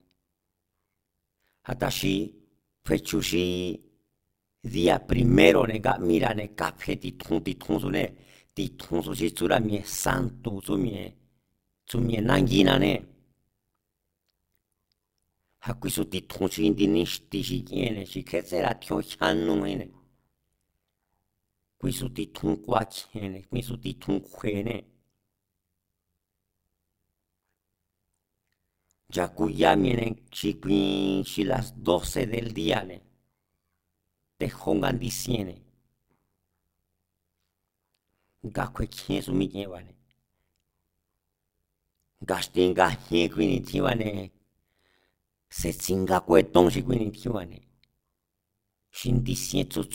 a̱ta xi fechu xíí día̱ pri̱méro̱ne̱ nga míra̱ kafe titjún titjúnsunée̱, titjúsu xí tsúra̱ mi̱e̱ santu̱ tsú mi̱e̱, tsú mi̱e̱ nanginanée̱, a̱kuisu títjún xi indi níxti xi kienne̱ xi kjetsénra̱ tjíón jyán nújínne̱, kuisu títjún ku̱a̱kji̱e̱ne̱, kuisu títjún kju̱e̱enée̱. Nchakuya mi̱e̱ne̱ xi kui xi la̱s dóse̱ de̱l día̱ne̱, tejó nga nchisienne̱ nga kju̱e̱kjínsu míkienba̱ne̱, gaxtien ngajien kui ni̱tjinba̱ne̱, setsíngá kuetón xi kui ni̱tjinba̱ne̱, xi nchisien tsjútsjú xi kui ni̱tjinba̱ne̱, ngaxtien ngajien xi kui ni̱tjinba̱ne̱, setsíngá kuetón xi kui ni̱tjinba̱ne̱ xi nchisien